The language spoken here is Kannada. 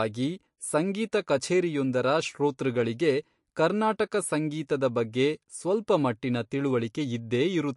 ಸಂಗೀತ ಕಛೇರಿಯೊಂದರ ಶ್ರೋತೃಗಳಿಗೆ ಕರ್ನಾಟಕ ಸಂಗೀತದ ಬಗ್ಗೆ ಸ್ವಲ್ಪಮಟ್ಟಿನ ತಿಳಿವಳಿಕೆಯಿದ್ದೇ